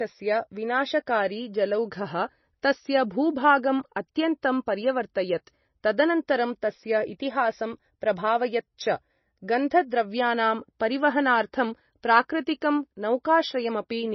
प्रदेशस्य विनाशकारि जलौघः तस्य भूभागम् अत्यन्तं पर्यवर्तयत्, तदनन्तरं तस्य इतिहासं प्रभावयत् च। गन्धद्रव्यानां परिवहनार्थं प्राकृतिकं नौकाश्रयमपि